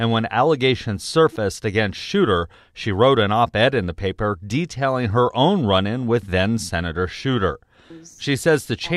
And when allegations surfaced against Shooter, she wrote an op ed in the paper detailing her own run in with then Senator Shooter. She says the